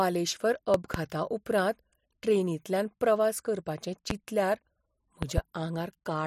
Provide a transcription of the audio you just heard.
बालेश्वरअपघाताउपरांत ट्रेनींतल्यान प्रवास करपाचें चिंतल्यार म्हज्या आंगार कांटो